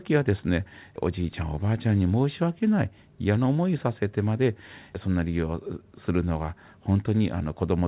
時はですねおじいちゃんおばあちゃんに申し訳ない嫌な思いさせてまでそんな利用するのが、本当にあの子供